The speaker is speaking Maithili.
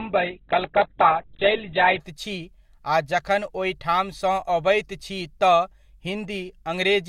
बम्बइ, कलकत्ता चलि जाइत छी, आ जखन ओहिठाम सॅं अबैत छी तऽ हिन्दी, अङ्ग्रेजी